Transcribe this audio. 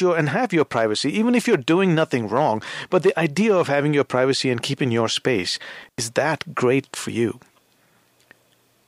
your and have your privacy, even if you're doing nothing wrong, but the idea of having your privacy and keeping your space, is that great for you?